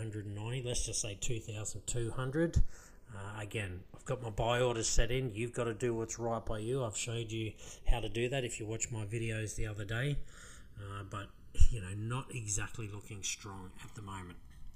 let's just say 2200 uh, again, I've got my buy orders set in. You've got to do what's right by you. I've showed you how to do that if you watch my videos the other day. Uh, but, you know, not exactly looking strong at the moment